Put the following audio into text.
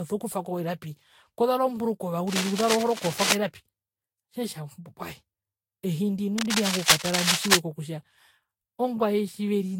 uso kutwako erapi kozara omburukova uriri uzara horokova otwako erapi otjetja mbwae ehindi nu ondimbivanga okukatara mbitjiwe kutja ongwae